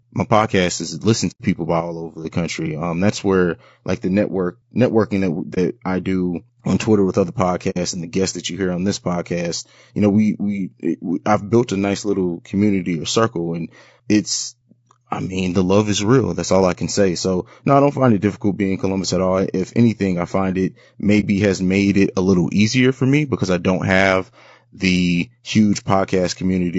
my podcast is listened people by all over the country. Um, that's where like the network, networking that, that I do on Twitter with other podcasts and the guests that you hear on this podcast, you know, we, we, we I've built a nice little community or circle and it's, I mean, the love is real. That's all I can say. So, no, I don't find it difficult being Columbus at all. If anything, I find it maybe has made it a little easier for me because I don't have the huge podcast community